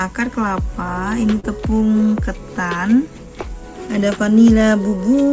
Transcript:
akar kelapa. Ini tepung ketan, ada vanila bubuk,